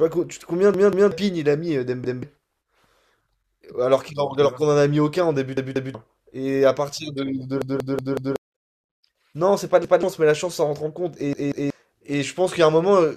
vois co- tu- combien de tapines il a mis euh, Dembélé? Alors qu'il en- alors qu'on en a mis aucun en début de saison. hein. Et à partir de, de la demi. Non, c'est pas de la chance, mais la chance, ça rentre en compte. Et, j- et je pense qu'il y a un moment, euh,